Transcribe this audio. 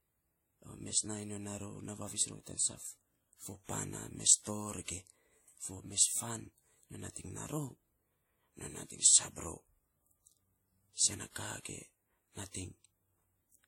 mes nainy nyo naa vavis rou tan saf fo pan na mes torr ge mes fan. Nyo nating na rou, nyo nating sab rou sen na kaa ge nating